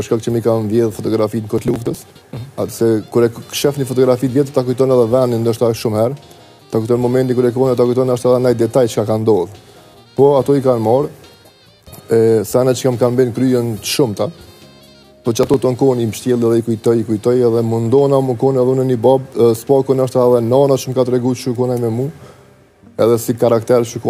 përshkak që mi ka në vjedhë fotografi në këtë luftës, mhm. atëse se kur e këshef një fotografi të vjetë, ta kujton edhe venin nështë shumë herë, ta kujtonë momenti kur e këvonë, ta kujton është edhe najtë detaj që ka ka ndodhë. Po, ato i ka në morë, sene që kam kanë bënë kryjën të shumë ta, Po që ato të në i dhe i kujtoj, i kujtoj, edhe mundona më koni edhe në një babë, spakon është edhe nana që më ka të regu që me mu, edhe si karakter që